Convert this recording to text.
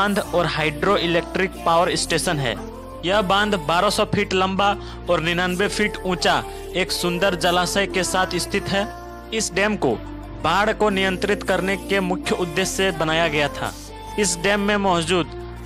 बांध और hydro electric power station है यह बांध 1200 फीट लंबा और 99 फीट ऊंचा एक सुंदर जलाशय के साथ स्थित है इस डैम को बाढ़ को नियंत्रित करने के मुख्य उद्देश्य से बनाया गया था इस डैम में मौजूद